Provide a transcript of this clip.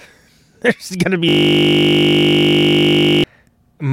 there's gonna be